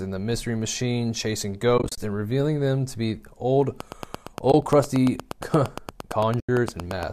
and the mystery machine chasing ghosts and revealing them to be old, old crusty conjurers and masks.